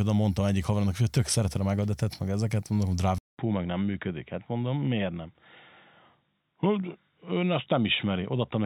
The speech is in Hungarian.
például mondtam egyik haveromnak, hogy tök szeretem a meg ezeket, mondom, hogy driving pool meg nem működik. Hát mondom, miért nem? Ön azt nem ismeri. Odaadtam